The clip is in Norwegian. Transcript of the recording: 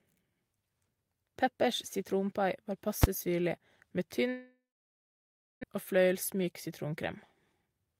Peppers sitronpai var passe syrlig, med tynn, og fløyelsmyk sitronkrem.